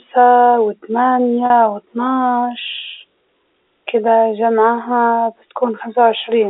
خمسة وثمانية واثنا عشر كدة، جمعها بتكون خمسة وعشرين.